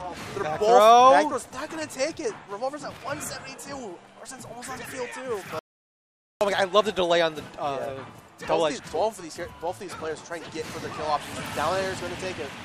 Oh, they're back both throw. back throw's not gonna take it. Revolver's at 172. Arsene's almost on the field too, but. my god, I love the delay on the uh, yeah. Double both of these here, both of these players trying to get for their kill options. Down air is going to take it.